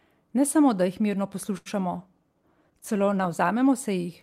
Ne samo da jih mirno poslušamo, celo navzamemo se jih!